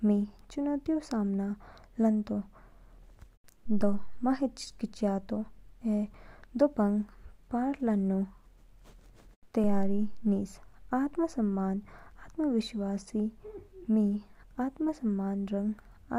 मी चुनौतियोंऊ सामना लानो मा हिचकिच्यो ऐ दो पंग पार लानो तैयार नितो। आत्म-सम्मान आत्मविश्वासी मी आत्म सम्मान रंग